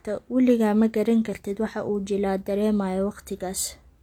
'Weligaa ma garan kartid waxa uu jilaa dareemayo wakhtigaas'